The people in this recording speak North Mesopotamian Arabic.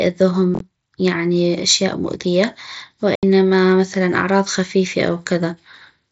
عيأذوهم يعني اشياء مؤذية وانما اعراض خفيفي او كذا